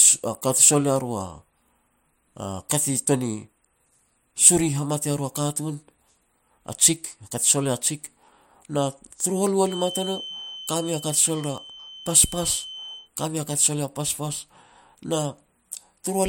a ka ti sol ya ru a ka ti tuan ni suri hamat ia ru a katun, a jik, ka ti sol ya jik, na turu hualu walima tanou ka mei a ka ti sol ya paspas, ka mei a ka ti sol ya paspas, na turu